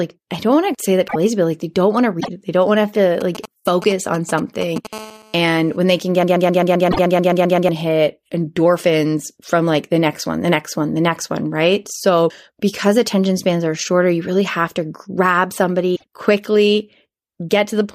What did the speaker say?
like, I don't want to say that lazy, but like they don't want to read. They don't want to have to like focus on something. And when they can get hit, endorphins from like the next one, the next one, the next one, right? So because attention spans are shorter, you really have to grab somebody quickly, get to the